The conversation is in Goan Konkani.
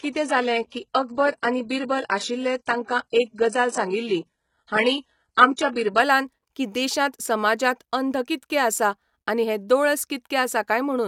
कितें जालें की अकबर आनी बिरबल आशिल्ले ताकां एक गजाल सांगिल्ली हांणी आमच्या बिरबलान की देशांत समाजांत अंध कितके आसा आनी हे दोळस कितके आसा कांय म्हणून